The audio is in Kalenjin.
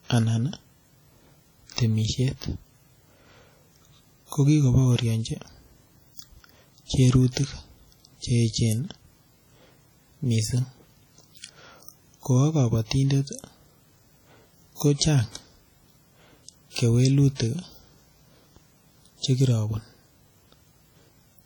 anan temishet kokikoboorionji charutik cheechen missing', ko okobotindet kochang kewelutik chekorobun